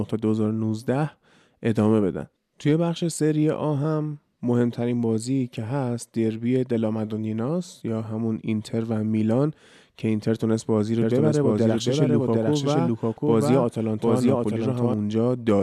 تا 2019 ادامه بدن توی بخش سری آ هم مهمترین بازی که هست دربی دلامدونیناس یا همون اینتر و میلان که اینتر تونست بازی رو ببره با درخشش لوکاکو و بازی آتالانتا و ناپولی رو هم اونجا داریم